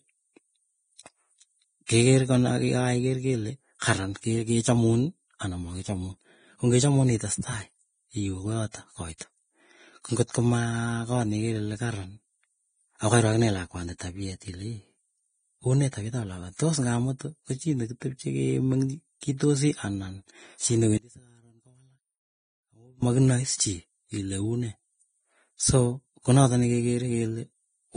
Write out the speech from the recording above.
keker kenakaker kele karan kechamun anan makichamun ko ngechamun itestai iweekoyo koito. Ko ngotko ma koot nekere ile karan akairo akime lakwani tapiet, ilei unee tapiet ap lakwani tos ngamutu koo chii nekitepche ke meng'chindosii anan chii ne wendii sikaron kowalak, ako makinae iis chi ile unee so konoto nekekerei kele